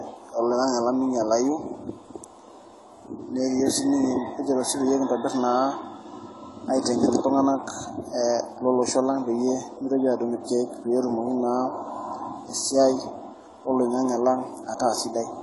olang'ang'e lang' minyalayu . Nekiyeu sii nikijito pikintobirr naa aiteng'en iltung'ana lolosho lang' peyie mitoki adung' irkeek petumoki naa esiai oloing'ang'e lang' ataa sidai.